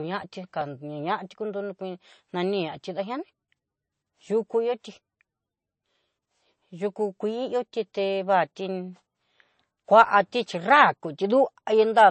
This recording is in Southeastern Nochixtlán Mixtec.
nrukuñatí ti'á nrukuñati, ká dukuñati kundo yukin nani ña xhidajiani yukú yoti, yukú kuii yo'o tite, vatin kuati xhi nrá kuti ndú ahi vá'a kuti ndú ahi nrá